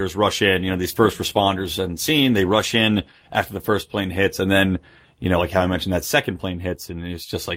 rush in, you know, these first responders and scene, they rush in after the first plane hits, and then, you know, like how I mentioned, that second plane hits, and it's just like,